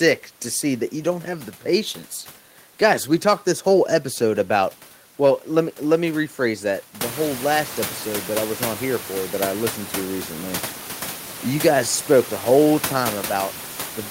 sick to see that you don't have the patience. Guys, we talked this whole episode about well, let me let me rephrase that. The whole last episode that I was not here for that I listened to recently, you guys spoke the whole time about the